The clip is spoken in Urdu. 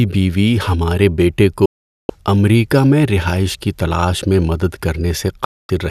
بیوی ہمارے بیٹے کو امریکہ میں رہائش کی تلاش میں مدد کرنے سے قاصر